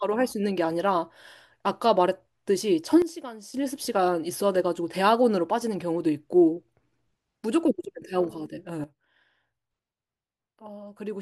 바로 할 수 있는 게 아니라 아까 말했듯이 1000시간 실습 시간 있어야 돼가지고 대학원으로 빠지는 경우도 있고 무조건 무조건 대학원 가야 돼. 예. 아, 그리고